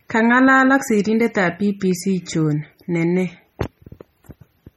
kangalal ak sirindet ap BBC John Nene